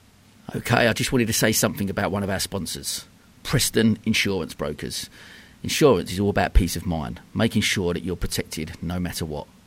Okay, I just wanted to say something about one of our sponsors, Preston Insurance Brokers. Insurance is all about peace of mind, making sure that you're protected no matter what.